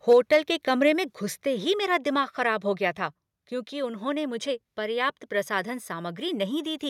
hotel के कमरे में घुसते ही मेरा दिमाग ख़राब हो गया क्योंकि उन्होंने मुझे पर्याप्त प्रसाधन सामग्री नहीं दी